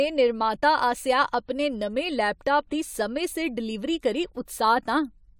में निर्माता आसेआ अपने नमें लैपटाप दी समें सिर डलीवरी करी उत्साहत आं।